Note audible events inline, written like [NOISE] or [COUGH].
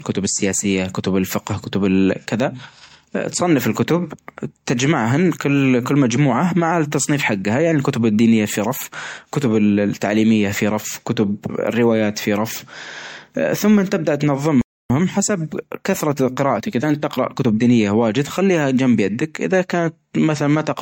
شي تفظى الثلاچة تماما تماما تماما ما تخلى فيها ولا شي، ثم تخ-تخرچ الأزراچ برة أتغسلهم سواء بالموية أو بماء حار أو بالسائل الصابون أو شي، ثم أن آخر حاچة أنك تت [HESITATION] ترچع كل حاچة مكانها وتصبر ساعتين وتشغل